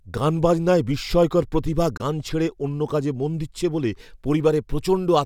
গানবাজনায় বিস্ময়কর প্রতিভা গান ছেড়ে অন্য কাজে মন দিচ্ছে বলে পরিবারে প্রচণ্ড